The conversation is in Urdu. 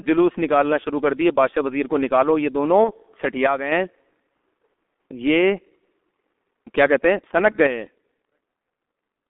جلوس نکالنا شروع کر دیے بادشاہ وزیر کو نکالو یہ دونوں سٹیا گئے ہیں یہ کیا کہتے ہیں سنک گئے ہیں